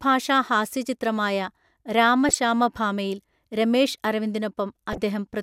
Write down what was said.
കന്നഡഭാഷാഹാസ്യചിത്രമായ രാമ ശാമ ഭാമയിൽ രമേഷ് അരവിന്ദിനൊപ്പം അദ്ദേഹം